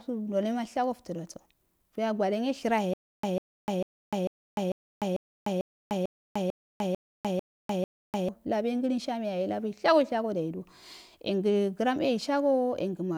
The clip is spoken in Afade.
nale maishagoi itənoso gwalen yeshənoso gwalenyeshərahe laboyen lurishaine yahieshago daiduw yengəgrame ushagoo yengə mawe